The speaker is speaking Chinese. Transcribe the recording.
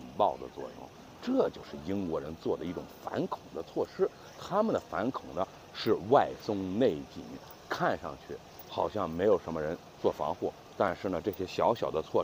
爆的作用。这就是英国人做的一种反恐的措施。他们的反恐呢是外松内紧，看上去。好像没有什么人做防护，但是呢，这些小小的措